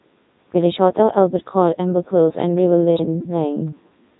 Village Hotel Albert Court Amber Close and Rivervale Lane